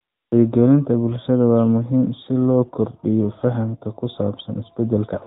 Wacyigelinta bulshada waa muhiim si loo kordhiyo fahamka ku saabsan isbedelka